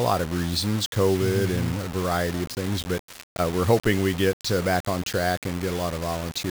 lot of reasons, COVID mm-hmm. and a variety of things. But uh, we're hoping we get uh, back on track and get a lot of volunteers